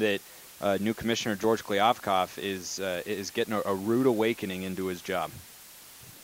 that. Uh, new commissioner George Kliavkoff is uh, is getting a, a, rude awakening into his job.